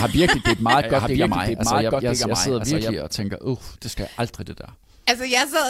jeg har virkelig, det er meget godt, det ikke er mig. Altså, jeg, jeg, jeg sidder virkelig og tænker, uh, det skal jeg aldrig det der. Altså, jeg sad